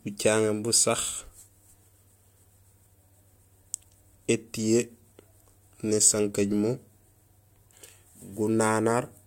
bucaŋéén busa étiyee nésankajumo gunanar